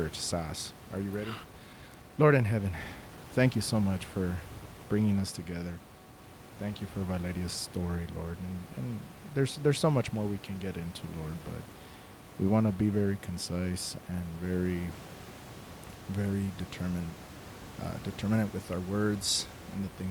church. Sass, are you ready? Lord in heaven, thank you so much for bringing us together. Thank you for Valeria's story, Lord. And and there's there's so much more we can get into, Lord, but we want to be very concise and very very determined uh, determinate with our words and the things